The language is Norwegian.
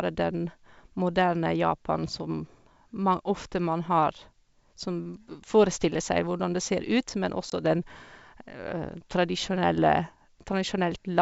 den moderne Japan som mang ofte man har som forestille seg hvordan det ser ut, men også den tradisjonelle tradisjonelt